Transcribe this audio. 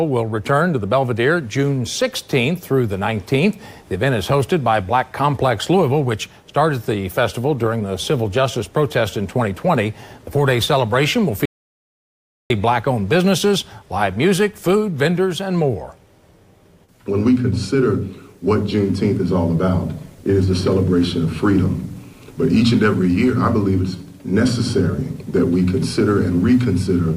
will return to the Belvedere June 16th through the 19th. The event is hosted by Black Complex Louisville, which started the festival during the civil justice protest in 2020. The four-day celebration will feature black-owned businesses, live music, food, vendors, and more. When we consider what Juneteenth is all about, it is the celebration of freedom but each and every year, I believe it's necessary that we consider and reconsider